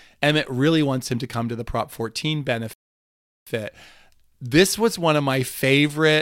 Emmett really wants him to come to the Prop 14 benefit. This was one of my favorite,